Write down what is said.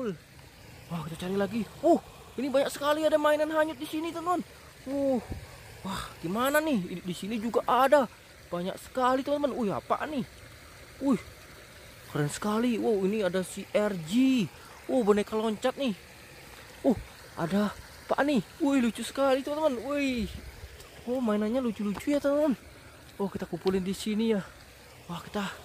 Wah, kita cari lagi. Uh, ini banyak sekali ada mainan hanyut di sini, teman-teman. Uh, wah, gimana nih? Di, sini juga ada. Banyak sekali, teman-teman. Uh, apa nih? uh keren sekali. Wow, ini ada si RG. Wow, uh, boneka loncat nih. Uh, ada apa nih? Wih, lucu sekali, teman-teman. Wih. Oh, mainannya lucu-lucu ya, teman-teman. Oh, kita kumpulin di sini ya. Wah, kita